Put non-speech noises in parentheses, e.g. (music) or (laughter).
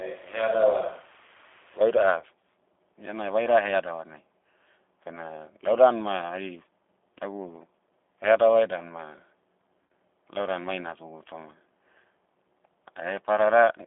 headava, vaira (hesitation) iena vaira headavanai. Bena lau dan ma hari, lagu, headavai dan ma, lau dan mai natugu toh, aheparara